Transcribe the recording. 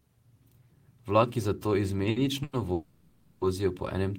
Vlaki zato izmenično vozijo po enem